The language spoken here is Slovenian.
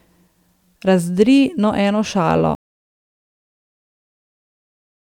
Razdri no eno šalo,